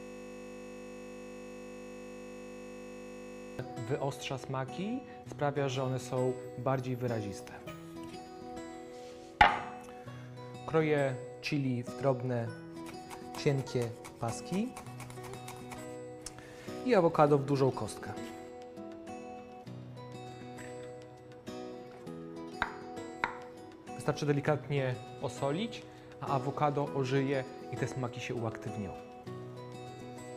wyostrza smaki, sprawia, że one są bardziej wyraziste. Kroję chili w drobne, cienkie paski i awokado w dużą kostkę. Wystarczy delikatnie osolić a awokado ożyje i te smaki się uaktywnią.